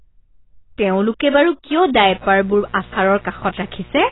তেওঁলোকে বাৰু কিয় ডায়েপাৰবোৰ আচাৰৰ কাষত ৰাখিছে?